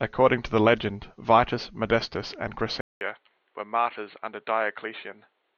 According to the legend, Vitus, Modestus and Crescentia were martyrs under Diocletian.